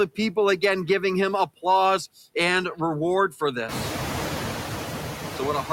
the people again, giving him applause and reward for this. So, what a